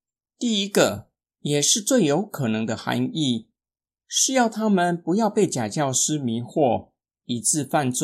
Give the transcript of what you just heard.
第一个也是最有可能的含义。是要他们不要被假教师迷惑，以致犯